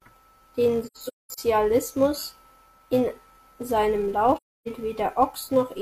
Den Sozialismus in seinem Lauf, hält weder Ochs' noch